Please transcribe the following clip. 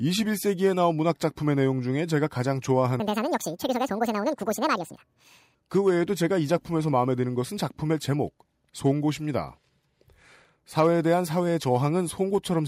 21세기에 나온 문학작품의 내용 중에 제가 가장 좋아하는 대사는 역시 최규석의 송곳에 나오는 구고신의 말이었습니다. 그 외에도 제가 이 작품에서 마음에 드는 것은 작품의 제목, 송곳입니다. 사회에 대한 사회의 저항은 송곳처럼